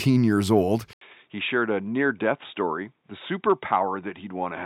years old. He shared a near death story, the superpower that he'd want to